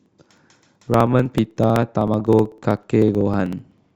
Ramen Pita Tamago Kake Gohan